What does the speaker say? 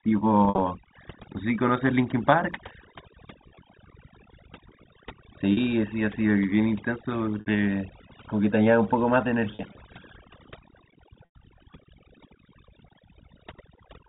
Tipo, no sé si conoces Linkin Park. Sí, sí, ha sido bien intenso, le- como que te añade un poco más de energía.